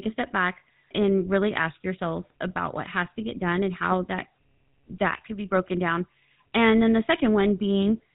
a step back and really ask yourself about what has to get done and how that that could be broken down and then the second one being